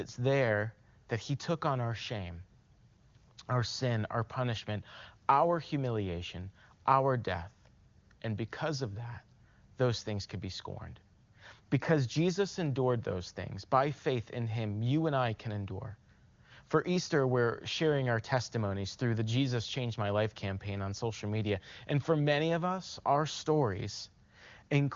it's there that he took on our shame, our sin, our punishment, our humiliation, our death. And because of that, those things could be scorned. Because Jesus endured those things, by faith in him, you and I can endure. For Easter, we're sharing our testimonies through the Jesus Changed My Life campaign on social media. And for many of us, our stories